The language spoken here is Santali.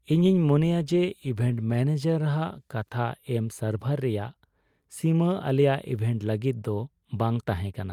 ᱤᱧᱤᱧ ᱢᱚᱱᱮᱭᱟ ᱡᱮ ᱤᱵᱷᱮᱱᱴ ᱢᱮᱱᱮᱡᱟᱨ ᱦᱟᱜ ᱠᱟᱛᱷᱟ ᱮᱢ ᱥᱟᱨᱵᱷᱟᱨ ᱨᱮᱭᱟᱜ ᱥᱤᱢᱟᱹ ᱟᱞᱮᱭᱟᱜ ᱤᱵᱷᱮᱱᱴ ᱞᱟᱹᱜᱤᱫ ᱫᱚ ᱵᱟᱝ ᱛᱟᱦᱮᱸ ᱠᱟᱱᱟ